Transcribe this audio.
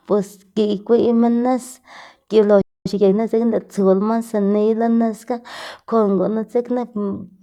bos igwiyma nis ulox uyey nis dzekna lëꞌ tsula mansaniy lo nis ga kon gunu dzekna